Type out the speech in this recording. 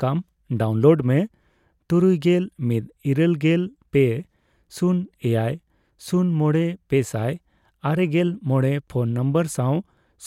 ᱥᱟᱠᱟᱢ ᱰᱟᱣᱩᱱᱞᱳᱰ ᱢᱮ ᱛᱩᱨᱩᱭᱜᱮᱞ ᱢᱤᱛ ,ᱤᱨᱟᱹᱞᱜᱮᱞ ᱯᱮ ,ᱥᱩᱱ ,ᱮᱭᱟᱭ ,ᱥᱩᱱ ᱢᱚᱲᱮ ,ᱯᱮᱥᱟᱭ ᱟᱨᱮᱜᱮᱞ ᱢᱚᱲᱮ ᱯᱷᱚᱱ ᱱᱚᱢᱵᱚᱨ ᱥᱟᱣ